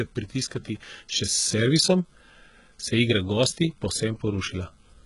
pritiskati še s servisom, se je igra gostij povsem porušila.